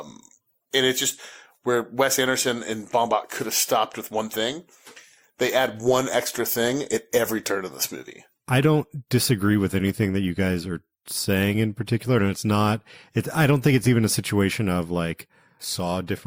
and it's just where Wes Anderson and Baumbach could have stopped with one thing. They add one extra thing at every turn of this movie. I don't disagree with anything that you guys are saying in particular, and it's not. It's I don't think it's even a situation of like, saw different